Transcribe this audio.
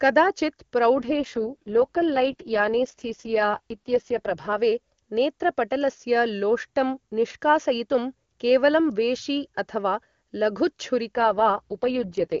कदाचित् प्रौढेषु लोकल्लैट् यानेस्थीसिया इत्यस्य प्रभावे नेत्रपटलस्य लोष्टं निष्कासयितुं केवलं वेशी अथवा लघुच्छुरिका वा उपयुज्यते।